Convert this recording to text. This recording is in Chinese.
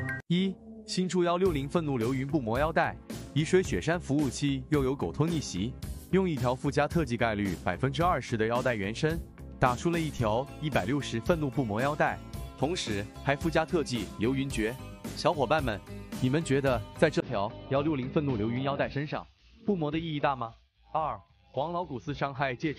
一新出幺六零愤怒流云不磨腰带，沂水雪山服务器又有狗托逆袭，用一条附加特技概率百分之二十的腰带原身，打出了一条一百六十愤怒不磨腰带，同时还附加特技流云诀。小伙伴们，你们觉得在这条幺六零愤怒流云腰带身上，不磨的意义大吗？二黄老古四伤害戒指